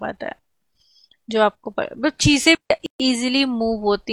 पाता है जो आपको पर बट चीज़ें इजीली मूव होती